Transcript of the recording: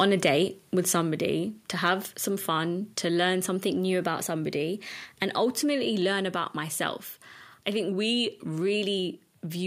on a date with somebody to have some fun, to learn something new about somebody, and ultimately learn about myself. I think we really view